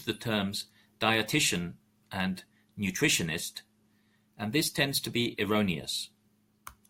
the terms "dietitian" and "nutritionist," and this tends to be erroneous.